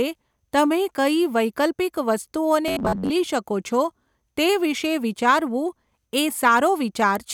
તમે કઈ વૈકલ્પિક વસ્તુઓને બદલી શકો છો તે વિશે વિચારવું એ સારો વિચાર